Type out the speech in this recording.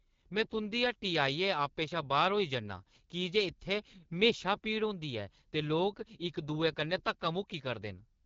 मैं तुंʼदी हट्टी आइयै आपे शा बाह्‌र होई जन्नां की जे इत्थै म्हेशां भीड़ होंदी ऐ ते लोक इक-दुए कन्नै धक्का-मुक्की करदे न।